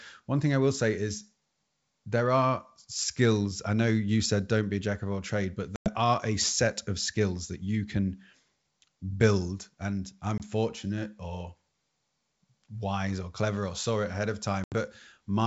one thing I will say is there are skills. I know you said don't be a jack of all trade, but are a set of skills that you can build. And I'm fortunate or wise or clever or saw it ahead of time, but